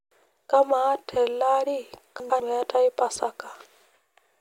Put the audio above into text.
kaa maa teelaari kanu etae pasaka